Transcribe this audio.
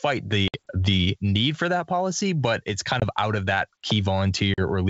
fight the the need for that policy, but it's kind of out of that key volunteer or